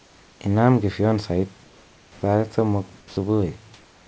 Inam kifyonsit sai somok subui